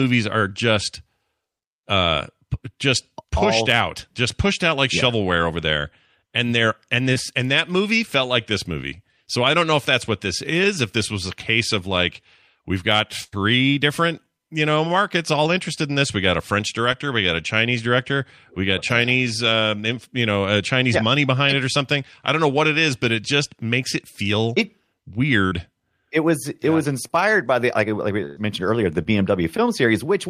movies are just, uh, just pushed All, out, just pushed out like shovelware over there and there and this and that movie felt like this movie. So I don't know if that's what this is. If this was a case of like we've got three different you know markets all interested in this. We got a French director, we got a Chinese director, we got Chinese um, inf- you know uh, Chinese yeah. money behind it or something. I don't know what it is, but it just makes it feel it, weird it was it yeah. was inspired by the like, like we mentioned earlier the BMW film series, which